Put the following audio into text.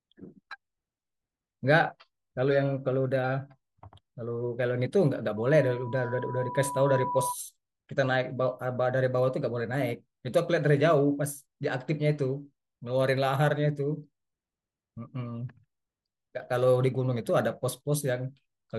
nggak kalau yang kalau udah kalau kalau yang itu nggak nggak boleh udah udah udah, udah dikasih tahu dari pos kita naik baw- ba- dari bawah itu nggak boleh naik itu aku lihat dari jauh pas dia aktifnya itu ngeluarin laharnya itu Mm-mm. Nggak- kalau di gunung itu ada pos-pos yang kalau